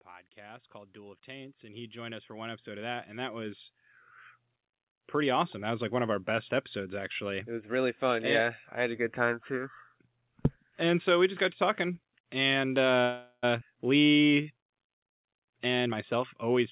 podcast called Duel of Taints, and he joined us for one episode of that, and that was pretty awesome. That was like one of our best episodes, actually. It was really fun. And, yeah, I had a good time too. And so we just got to talking, and uh, Lee and myself always